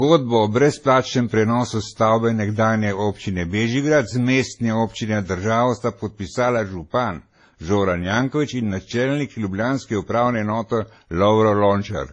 Pogodbo o brezplačnem prenosu stavbe nekdanje občine Bežigrad z mestne občine na državo sta podpisala župan Zoran Janković in načelnik ljubljanske upravne enote Lovro Lončar.